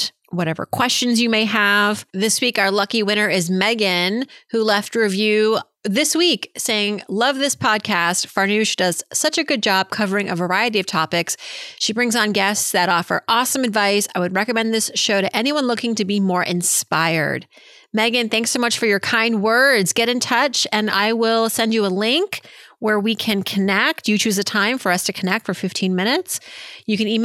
whatever questions you may have. This week, our lucky winner is Megan, who left review this week saying, Love this podcast. Farnoosh does such a good job covering a variety of topics. She brings on guests that offer awesome advice. I would recommend this show to anyone looking to be more inspired. Megan, thanks so much for your kind words. Get in touch, and I will send you a link where we can connect. You choose a time for us to connect for 15 minutes. You can email